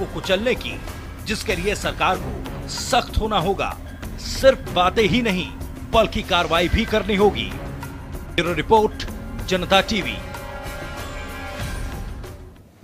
को कुचलने की जिसके लिए सरकार को सख्त होना होगा सिर्फ बातें ही नहीं बल्कि कार्रवाई भी करनी होगी ब्यूरो रिपोर्ट जनता टीवी